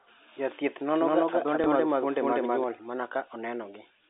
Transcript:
Jathieth nonoga adhonde mag fuonde mag nyuol mana ka onenogi.